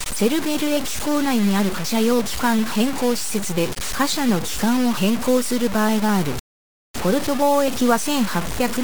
セルベル駅構内にある貨車用機関変更施設で貨車の期間を変更する場合がある。ポルト貿易は1870